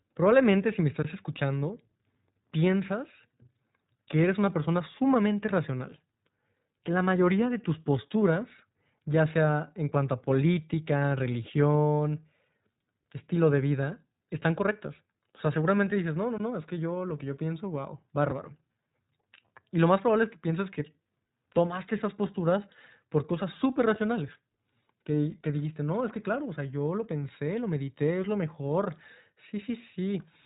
Probablemente si me estás escuchando, piensas que eres una persona sumamente racional, que la mayoría de tus posturas, ya sea en cuanto a política, religión, estilo de vida, están correctas. O sea, seguramente dices, no, no, no, es que yo lo que yo pienso, wow, bárbaro. Y lo más probable es que pienses que tomaste esas posturas por cosas súper racionales. Que, dijiste, no, es que claro, o sea, yo lo pensé, lo medité, es lo mejor. Sí, sí, sí.